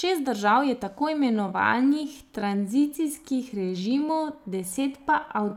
Šest držav je tako imenovanih tranzicijskih režimov, deset pa